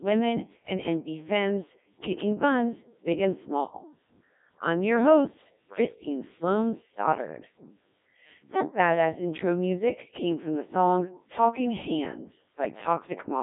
women and NB femmes kicking buns big and small. I'm your host, Christine Sloan Stoddard. That badass intro music came from the song Talking Hands by Toxic